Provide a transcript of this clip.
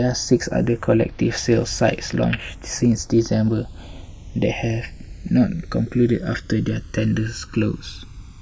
there are six other collective sale sites launched since December that have not concluded after their tenders closed